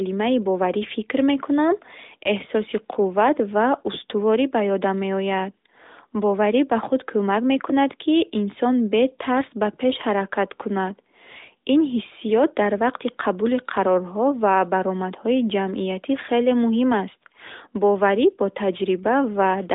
калимаи боварӣ фикр мекунам, эҳсоси қувват ва устуворӣ ба ёдам меояд. Боварӣ ба худ кӯмак мекунад, ки инсон бе тарс ба пеш ҳаракат кунад. Ин ҳиссиёт дар вақти қабули қарорҳо ва баромадҳои ҷамъиятӣ хеле муҳим аст. Боварӣ бо таҷриба ва